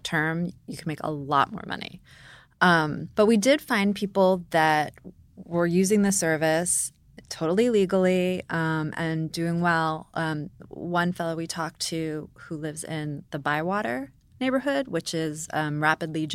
term, you can make a lot more money. Um, but we did find people that were using the service totally legally um, and doing well. Um, one fellow we talked to who lives in the Bywater neighborhood, which is a um, rapidly